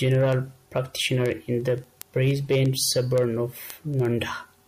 general practitioner in the Brisbane suburb of Nundah.